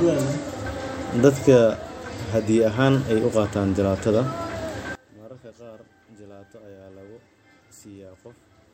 dadka hadiyad ahan ayey u qatan jalato